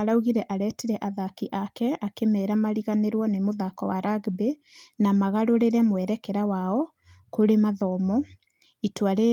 arauga aretire athaki ake akĩmera mariganĩrwo na mũthako wa rugby na magũrũre mwerekera wao kũrĩbmathomo, itua